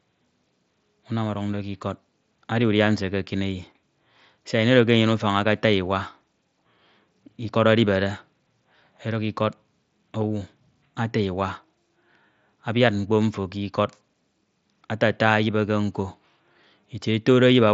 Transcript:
unam eke ọduñde k’ikẹd adia udia nsie ekineyi siak ini oro ke enyene utem̄ akata iwa k’ikọ d edibede eduk lkọd owu ata iwa, abiad mkpo mfo k’ikọd atata, eyi eke nko, itie etode eyip